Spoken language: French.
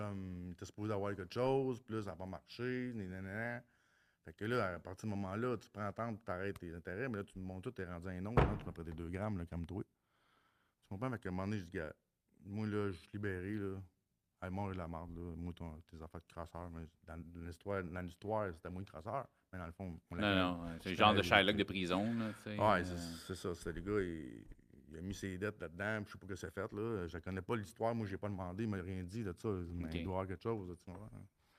comme. Il était supposé avoir quelque chose, puis là, ça n'a pas marché, nanana. Fait que là, à partir du moment-là, tu prends temps tu t'arrêtes tes intérêts, mais là, tu me montes tout, t'es rendu un nom, hein, tu m'as des 2 grammes, comme toi. Tu comprends? Fait qu'à un moment donné, je dis, gars, moi, là, je suis libéré, là. elle mort de la marde, là. Moi, tes affaires de crasseur, mais dans l'histoire, c'était moins de crasseur. Mais dans le fond, on Non, non, c'est le genre de Sherlock de prison, là, tu sais. Ouais, euh. c'est ça. C'est le gars, il, a mis ses dettes là-dedans, je sais pas que c'est fait, là. Je connais pas l'histoire, moi, j'ai pas demandé, il m'a rien dit de ça. Il doit avoir quelque chose, tu comprends?